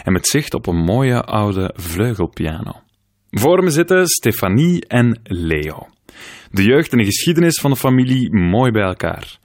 en met zicht op een mooie oude vleugelpiano. Voor me zitten Stefanie en Leo. De jeugd en de geschiedenis van de familie mooi bij elkaar.